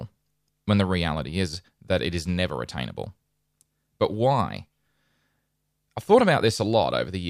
when the reality is that it is never attainable. But why? I've thought about this a lot over the